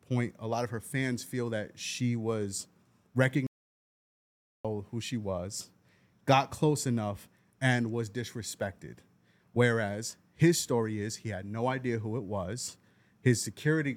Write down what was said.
point, a lot of her fans feel that she was recognizable know who she was, got close enough, and was disrespected. Whereas his story is he had no idea who it was. His security